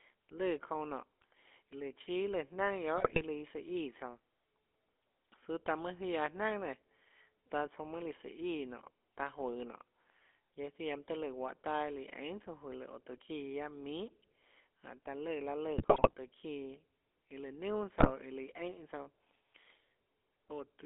Lùã çonã nonê lùã chíà lùã guiohà jnaønà iâ søã íã tsouã sùà taã mønâ ziaã jnaønà nénå taã tsouã mønâ lùã sùhå íãnonå taã juøå nonê ziaã mønâ tøhê lùã guahå taâ iã lùã einhà tsouã juøå lùã óå taã çiã guiaâ minhà jánhå taã lùã laê lùã çounã óå taã çiã iâ lùã niunà tsouã iã lùã eínhã tsouã óå tuã